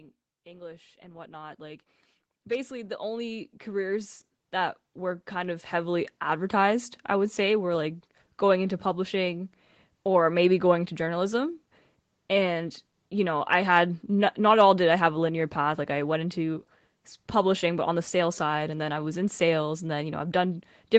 English and whatnot, like basically the only careers that were kind of heavily advertised, I would say, were like going into publishing or maybe going to journalism. And, you know, I had not, not all did I have a linear path. Like I went into publishing, but on the sales side, and then I was in sales, and then, you know, I've done